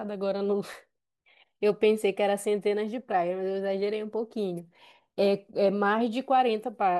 agora no. Eu pensei que era centenas de praias, mas eu exagerei um pouquinho. É, é mais de 40 pa-